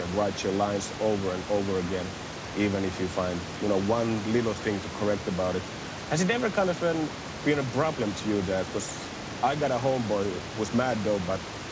and write your lines over and over again even if you find, you know, one little thing to correct about it. Has it ever kind of been been a problem to you, that? Because I got a homeboy who's mad though, but